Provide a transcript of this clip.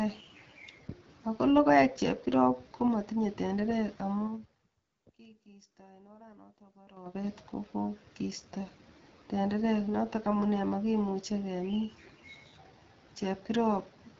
ago logoek chepkirop komotinye tenterek amun kigiisto en oranaton po ropeet ko kiisto tenterek notok amune makimuche kemin chepkirop